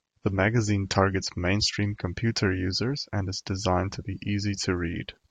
The magazine targets mainstream computer users and is designed to be easy to read.